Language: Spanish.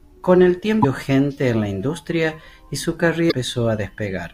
Con el tiempo gente en la industria y su carrer empezó a despegar.